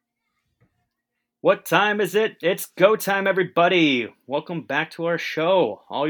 What time is it? It's go time, everybody. Welcome back to our show. All